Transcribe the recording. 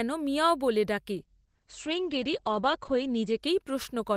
কেন মিয়াঁও বলে ডাকে, শ্রীঙ্গেরি অবাক হয়ে নিজেকেই প্রশ্ন